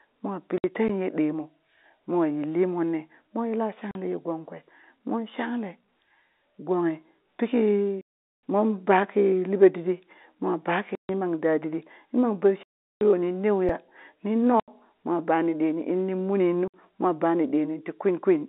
mo pili ten ye ɗe mo mo yilli mone mon yila shanghe ye gong kwe mon shangle gonghi piki mon ba ki liɓe ditdi mo baki yimam daditdi yimam bershi yo nin neuya, nin nob mo bani ɗeni innin muninnu mo bani ɗeni ti kwinkwin